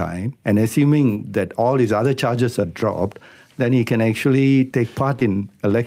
meantime, and assuming that all his other charges are dropped, then he can actually take part in